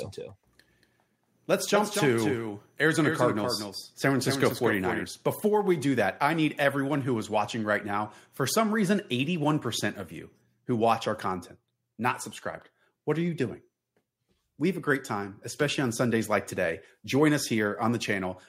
to. Let's jump to Arizona Cardinals San Francisco 49ers. Before we do that, I need everyone who is watching right now, for some reason, 81% of you who watch our content, not subscribed. What are you doing? We have a great time, especially on Sundays like today. Join us here on the channel.